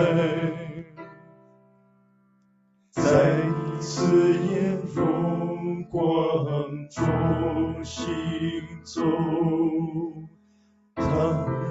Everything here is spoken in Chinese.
在刺眼荣光中行走，唐